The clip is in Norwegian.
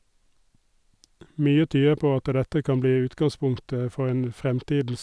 Mye tyder på at dette kan bli utgangspunktet for en fremtidens